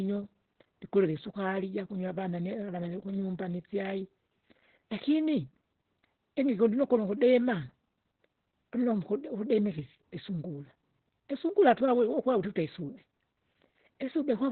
ndikulile isukari jakunywa avana ne- avana kunyumba nisyai. Lakini? ini kundinokono ukudima, unile nkudi- ukudima ikiki, isungura, isungura twavule ukwawu tute isube, isube kwavu